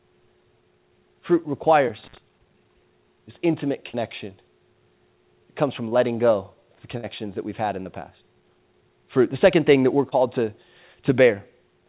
Fruit requires this intimate connection. It comes from letting go of the connections that we've had in the past. Fruit. The second thing that we're called to, to bear